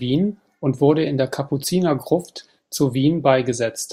Wien und wurde in der Kapuzinergruft zu Wien beigesetzt.